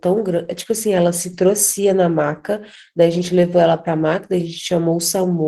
tão grande. Tipo assim, ela se trouxe na maca, daí a gente levou ela pra maca, daí a gente chamou o SAMU